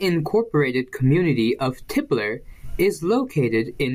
unincorporated community of Tipler is located in